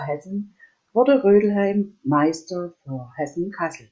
Hessen wurde Rödelheim Meister vor Hessen Kassel.